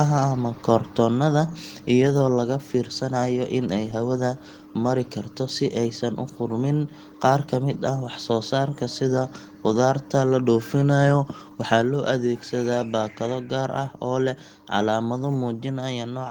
ama kartoonnada, iyadoo laga fiirsanayo in ay hawada mari karto si aysan u qudhmin. Qaar ka mid ah wax-soo-saarka, sida qudaarta la dhoofinayo, waxaa loo adeegsadaa baakado gaar ah oo leh calaamado muujinaya nooca